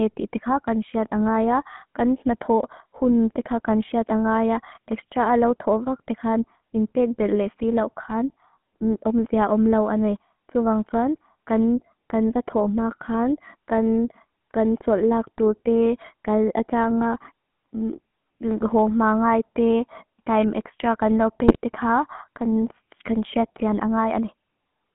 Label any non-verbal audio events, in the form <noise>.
nge te teka kan siat angaya, kan na thoh hoona teka kan siat angaya. Eksja alut thoh rak tekan, min pek bele si lau kan, omzia om lau ane. Tsu vang tsuan, kan vato makan, kan sot lak dur te, kan ata <hesitation> nga hong maa ngay te, taim eksja kan lau pek teka, kan <hesitation> siat sian angaya ani.